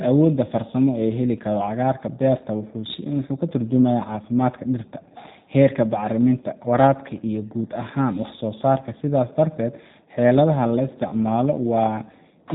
awoodda farsamo ee heli karo cagaarka beerta wuxuu si xoga turjumayo caafimaadka dhirta heerka bacriminta waraabka iyo guud ahaan wax soo saarka sidaas darteed xeeladaha la isticmaalo waa